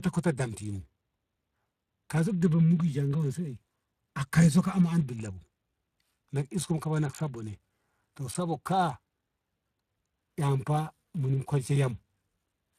kwata dem tuni kai so di bom ki jan ga wei se a kai so ka a moi dilla bu iskon ku kaba se bone to sabok ka dam fa muni kol she yam